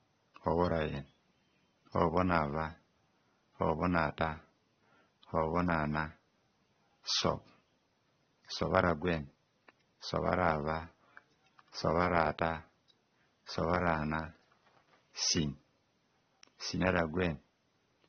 obhora yen, obhonava obhona tar, obhonaana, sub, sub ara gwen, sub ara ava atar, sub ara ana, sin, sin ara gwen,